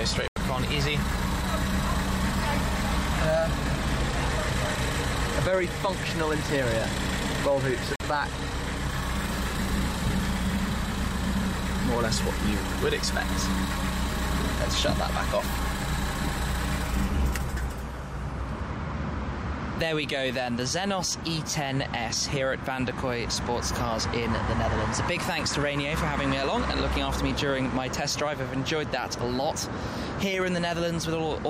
straight back on, easy. Uh, a very functional interior. Roll hoops at back. More or less what you would expect. Let's shut that back off. There we go then, the Zenos E10S here at Van der Kooi Sports Cars in the Netherlands. A big thanks to Rainier for having me along and looking after me during my test drive. I've enjoyed that a lot. Here in the Netherlands with all,